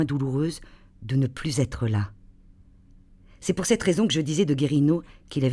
douloureuse de ne plus être là C'est pour cette raison que je disais de Guérino qu'il avait